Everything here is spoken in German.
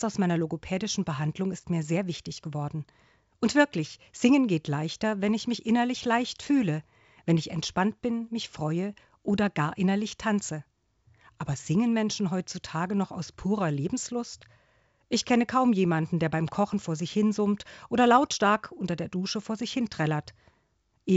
aus meiner logopädischen Behandlung ist mir sehr wichtig geworden. Und wirklich, Singen geht leichter, wenn ich mich innerlich leicht fühle, wenn ich entspannt bin, mich freue oder gar innerlich tanze. Aber singen Menschen heutzutage noch aus purer Lebenslust? Ich kenne kaum jemanden, der beim Kochen vor sich hinsummt oder lautstark unter der Dusche vor sich hintrellert. Eher